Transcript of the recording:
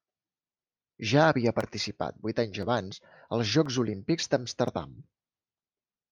Ja havia participat vuit anys abans als Jocs Olímpics d'Amsterdam.